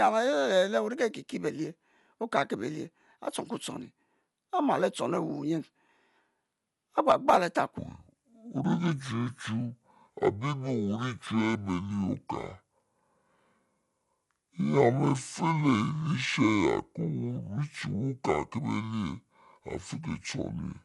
nyiam la' he' le- la' he' le ori' ke' ki' ki be' lie oka' kie be'lie a' tchon kwe tchon ni amal a' tchon'ni wa' nyen a'gbal gbal a' tap'kwe, ori'ki chu-chu a'bi bi we' ori'chuehe belie o'ka bi'n nyian a'fe le he e'sgi aya ki w'e oruw tche oka-kie belie a'fe ki tcho' nue,